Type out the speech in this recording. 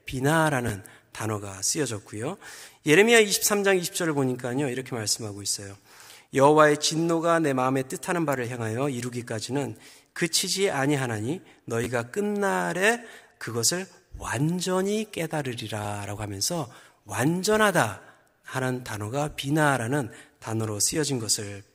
비나라는 단어가 쓰여졌고요. 예레미야 23장 20절을 보니까요. 이렇게 말씀하고 있어요. 여호와의 진노가 내 마음에 뜻하는 바를 향하여 이루기까지는 그치지 아니하나니 너희가 끝날에 그것을 완전히 깨달으리라 라고 하면서 완전하다 하는 단어가 비나라는 단어로 쓰여진 것을